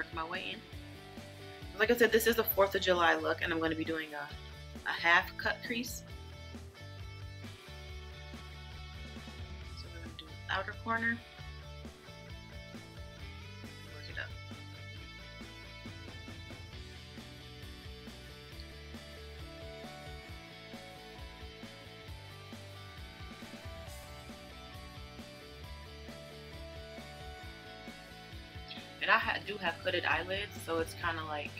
work my way in. Like I said, this is the 4th of July look and I'm going to be doing a, a half cut crease. So I'm going to do outer corner. And I do have hooded eyelids, so it's kind of like